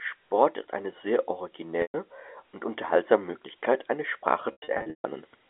Sport ist eine sehr originelle und unterhaltsame Möglichkeit, eine Sprache zu erlernen.